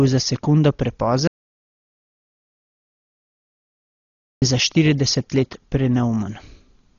za sekundo prepozen, in za štirideset let preneumen.